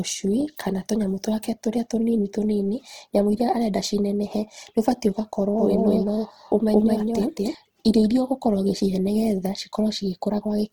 tũcui, kana tũnyamũ twake tũrĩa tũnini tũnini, nyamũ iria arenda cinenehe, nĩũbatiĩ gũkorwo wĩ nomenyo atĩ, irio iria ũgũkorwo ũgĩcihe nĩgetha cikorwo cigĩkũra gwa